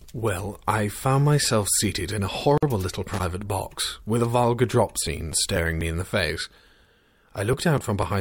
Well, I found myself seated in a horrible little private box, with a vulgar drop scene staring me in the face. I looked out from behind